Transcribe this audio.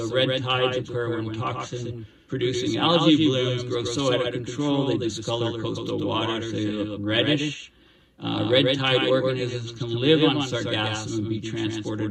So red tides occur when toxin producing algae blooms grow so out of control they discolor coastal waters, so they look reddish. Uh, red tide organisms can live on sargassum and be transported